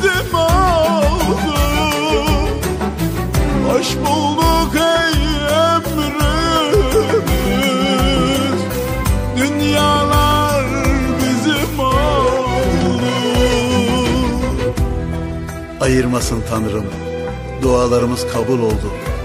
ayırmasın Tanrım. Dualarımız kabul oldu.